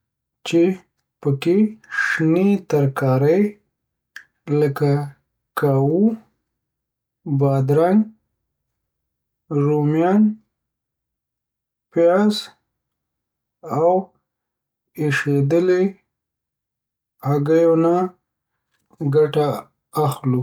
چی پکی شنی ترکاری لکه کاوو، بادرنګ، رومیان، پیاز او ایشیدلی هږیو نه ګټه اخلو.